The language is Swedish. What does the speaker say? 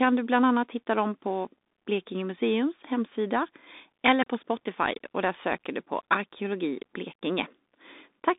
kan du bland annat hitta dem på Blekinge museums hemsida eller på Spotify och där söker du på Arkeologi Blekinge. Tack